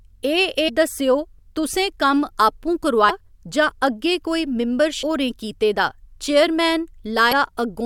एह् एह् दस्सेओ तुसें कम्म आपूं करोआए जां अग्गें कोई मिंबर होरें कीते दा चेयरमैन लाए दा अग्गों